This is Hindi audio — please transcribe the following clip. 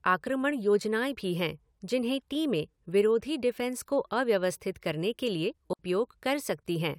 आक्रमण योजनाएँ भी हैं जिन्हें टीमें विरोधी डिफेंस को अव्यवस्थित करने के लिए उपयोग कर सकती हैं।